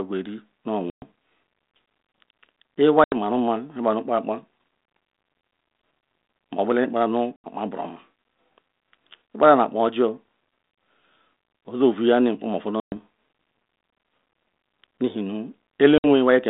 biagu eri nu owan. Iwai maru mma be kpakpa moberi nu akna ojor oye ovuyani nkpoma ofunuonu ihenu ele wen iwaiken